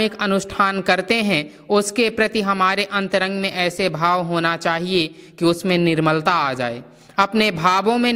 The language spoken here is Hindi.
अनुष्ठान करते हैं उसके प्रति हमारे अंतरंग में ऐसे भाव होना चाहिए कि उसमें निर्मलता आ जाए अपने भावों में